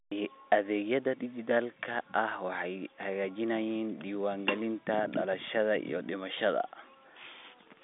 Adeegyada dijitaalka ah waxay hagaajiyaan diiwaangelinta dhalashada iyo dhimashada.